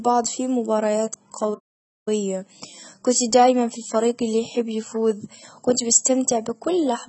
بعض في مباريات قوية كنت دايما في الفريق اللي يحب يفوز كنت مستمتع بكل